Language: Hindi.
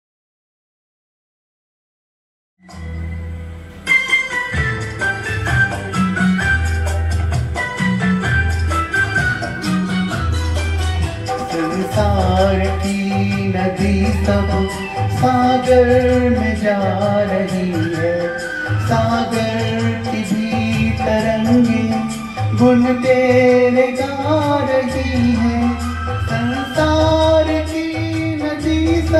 नदी सब सागर में जा रही है सागर की भी तरंगे गुण तेरे गा रही है संसार की नदी